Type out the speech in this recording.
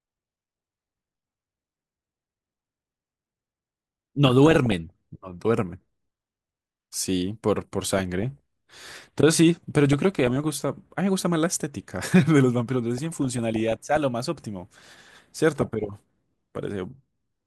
No duermen. No duermen. Sí, por, por sangre. Entonces sí, pero yo creo que a mí me gusta, a mí me gusta más la estética de los vampiros. Entonces en funcionalidad sea lo más óptimo, ¿cierto? Pero parece,